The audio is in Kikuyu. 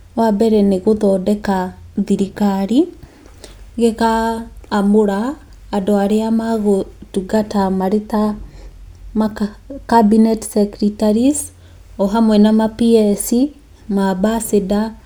wambere nĩ gũthondeka thirikari gĩkamũra andũ arĩa magũtungata marĩ ta cabinet secretaries ohamwe na ma-PS, ma ambassador